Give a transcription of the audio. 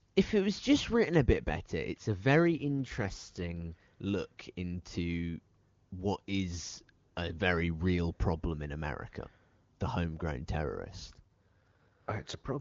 if it was just written a bit better, it's a very interesting look into what is a very real problem in America, the homegrown terrorist. Uh, it's a problem